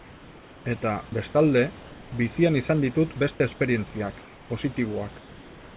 Eta, bestalde, bizian izan ditut beste esperientziak, positiboak.